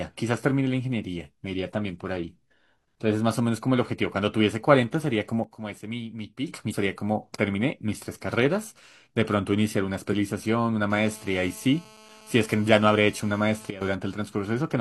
Quizás termine la ingeniería, me iría también por ahí. Entonces es más o menos como el objetivo. Cuando tuviese 40 sería como, como ese mi, mi peak, mi sería como terminé mis tres carreras, de pronto iniciar una especialización, una maestría y sí, si es que ya no habré hecho una maestría durante el transcurso de eso, que